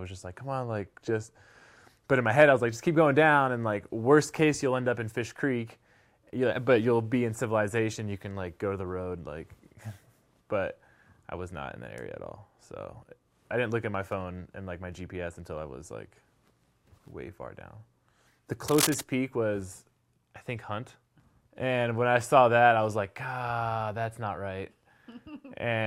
was just like, come on, like just. But in my head, I was like, just keep going down and like worst case, you'll end up in Fish Creek, you, but you'll be in civilization. You can like go to the road, like. but I was not in that area at all. So I didn't look at my phone and like my GPS until I was like way far down. The closest peak was, I think Hunt and when I saw that, I was like, ah, that's not right.